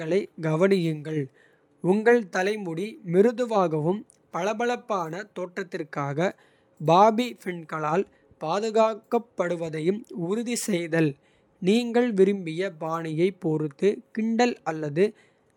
கவனியுங்கள் உங்கள் தலைமுடி மிருதுவாகவும். பளபளப்பான தோற்றத்திற்காக பாபி பின்களால். பாதுகாக்கப்படுவதையும் உறுதி செய்தல் நீங்கள். விரும்பிய பாணியைப் பொறுத்து கிண்டல் அல்லது.